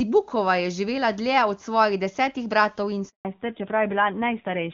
Mazibukova je živela dlje od svojih desetih bratov in sester, čeprav je bila najstarejša.